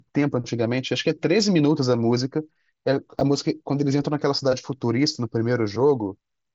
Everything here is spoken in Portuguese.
tempo antigamente, acho que é 13 minutos a música. É a música quando eles entram naquela cidade futurista no primeiro jogo.